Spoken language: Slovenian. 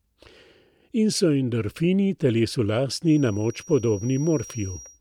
In so endorfini, telesu lastni, na moč podobni morfiju.